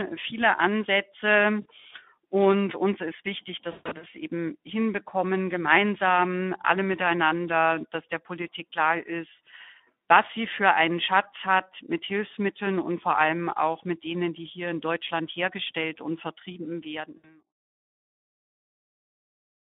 viele Ansätze. Und uns ist wichtig, dass wir das eben hinbekommen, gemeinsam, alle miteinander, dass der Politik klar ist, was sie für einen Schatz hat mit Hilfsmitteln und vor allem auch mit denen, die hier in Deutschland hergestellt und vertrieben werden und dass es da eben auch gilt, die